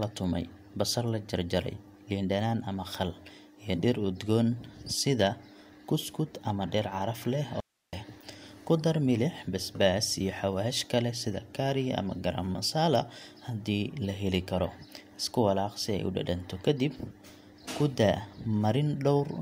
la tumay, basal la jarjaray, liin dhanaan ama khal, iyo dhir udgoon sida kuskud ama dhir caraf leh kale. Ku dar milix, basbaas, iyo xawaash kale sida curry ama garam masala haddii la heli karo. Isku walaaq si ay u dhadhanto. Kadib, ku daa marin dhowr